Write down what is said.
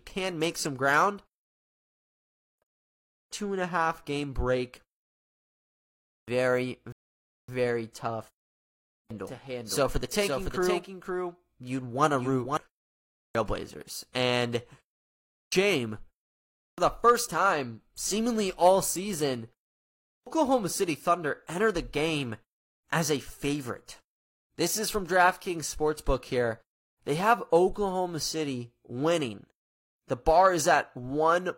can make some ground. two and a half game break very, very tough handle. So for the tanking crew, you'd want to root for Trailblazers. And shame the first time, seemingly all season, the Oklahoma City Thunder enter the game as a favorite. This is from DraftKings Sportsbook here. They have Oklahoma City winning. The bar is at